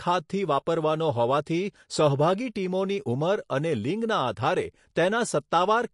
હાથથી વાપરવાનો હોવાથી, સહભાગી ટીમોની ઉંમર અને લિંગના આધારે તેના સત્તાવાર